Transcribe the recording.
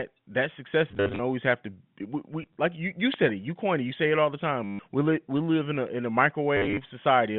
that success doesn't always have to we, we, like you you said it you coined it you say it all the time we li- we live in a in a microwave society a